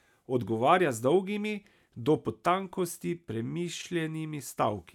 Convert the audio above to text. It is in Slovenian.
Odgovarja z dolgimi, do potankosti premišljenimi stavki.